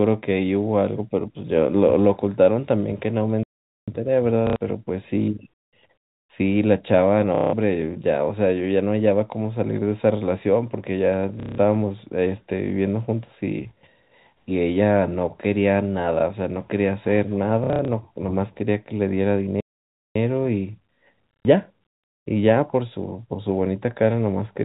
que ahí hubo algo, pero pues yo lo, lo ocultaron también que no me enteré, ¿verdad? Pero pues sí, sí, la chava, no, hombre, ya, o sea, yo ya no hallaba cómo salir de esa relación porque ya, ya estábamos, este, viviendo juntos y y ella no quería nada, o sea, no quería hacer nada, no, nomás quería que le diera dinero y, ya, y ya por su, por su bonita cara nomás quería